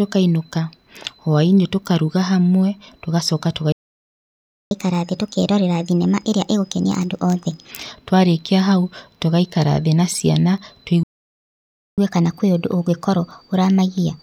tũkainũka, hwainĩ tũkaruga hamwe, tũgacoka tũgaikara thĩ tũkerorera thinema ĩrĩa ĩgũkenia andũ othe. Twarĩkia hau, tũgaikara thĩ na ciana tũigwe kana kwĩ ũndũ ũngĩkorwo ũramagia.